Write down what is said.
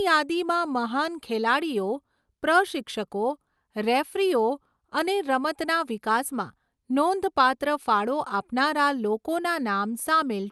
યાદીમાં મહાન ખેલાડીઓ, પ્રશિક્ષકો, રેફરીઓ અને રમતના વિકાસમાં નોંધપાત્ર ફાળો આપનારા લોકોના નામ સામેલ